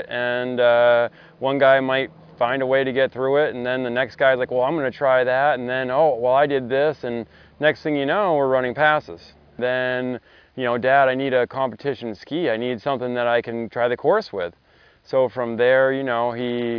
And uh, one guy might find a way to get through it. And then the next guy's like, well, I'm going to try that. And then, oh, well, I did this. And next thing you know, we're running passes. Then, you know, dad, I need a competition ski. I need something that I can try the course with. So from there, you know, he